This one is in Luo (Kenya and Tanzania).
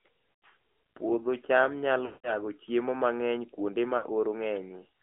Puodho cham nyalo nyago chiemo mang'eny kuonde ma oro ng'enyie